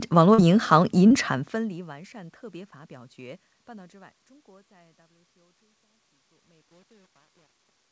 网络银行银产分离完善特别法表决。半岛之外，中国在 WTO 追加起诉美国对华两千亿美元